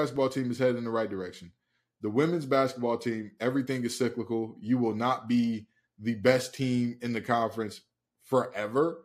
basketball team is headed in the right direction. The women's basketball team, everything is cyclical. You will not be the best team in the conference forever.